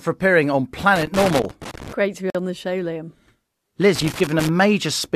for appearing on Planet Normal. Great to be on the show, Liam. Liz, you've given a major